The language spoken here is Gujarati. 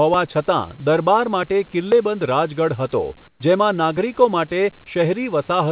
હોવા છતાં, દરબાર માટે કિલ્લેબંધ રાજગઢ હતો જેમાં નાગરિકો માટે શહેરી વસાહતનો